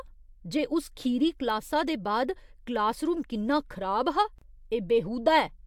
जे उस खीरी क्लासा दे बाद क्लासरूम किन्ना खराब हा? एह् बेहूदा ऐ।